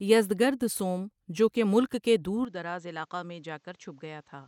Yazdegerd سوم جوکہ ملک کے دور درازعلاقہ میں جا کر چھپ گیا تھا ۔